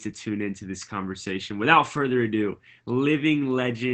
to tune into this conversation. Without further ado, living legend,